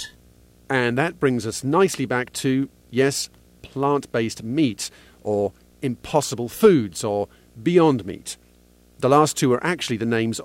And that brings us nicely back to yes, plant based meat or impossible foods or beyond meat. The last two are actually the names